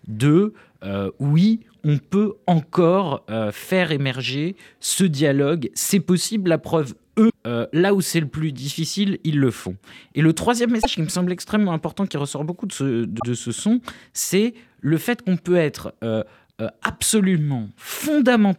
Deux, euh, oui, on peut encore euh, faire émerger ce dialogue, c'est possible, la preuve, eux, euh, là où c'est le plus difficile, ils le font. Et le troisième message qui me semble extrêmement important, qui ressort beaucoup de ce, de ce son, c'est le fait qu'on peut être absolument, fondamentalement